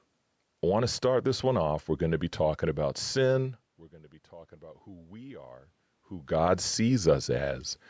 I want to start this one off. We're going to be talking about sin, we're going to be talking about who we are, who God sees us as,